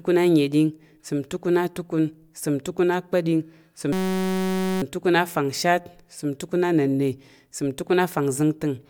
tukun atukun, ìsəm tukun akpa̱ɗing, ìsəm tukun afangshat, ìsəm tukun anənna̱, ìsəm tukun afangzəngtəng,